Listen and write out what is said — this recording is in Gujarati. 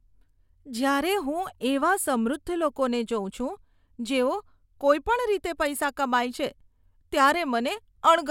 જ્યારે હું એવા સમૃદ્ધ લોકોને જોઉં છું જેઓ કોઈ પણ રીતે પૈસા કમાય છે, ત્યારે મને